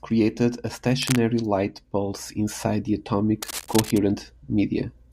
created a stationary light pulse inside the atomic coherent media.